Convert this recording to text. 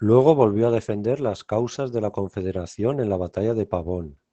Luego volvió a defender las causas de la Confederación en la batalla de Pavón.